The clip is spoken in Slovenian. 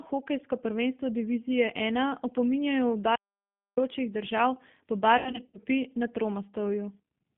hokejsko prvenstvo divizije I opominjajo v barve sodelujočih držav pobarvane klopi na Tromostovju.